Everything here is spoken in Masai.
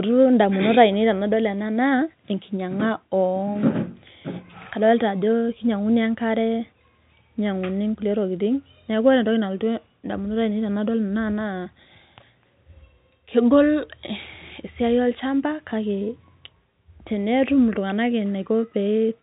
idamunot ainei tenadol enaa naa inkinyang'a oo. Kadolita ajo kinyang'uni enkare ninyang'uni nkulie tokitin neeku ore entokj nalotu idamunot ainei tenadol enaa naa kegol esia olchamba kake tenetum iltung'ana enaiko pee